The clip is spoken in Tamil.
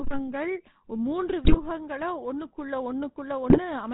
வியூகங்கள் மூன்று வியூகங்களை ஒன்றுக்குள்ளே ஒன்றுக்குள்ளே ஒன்று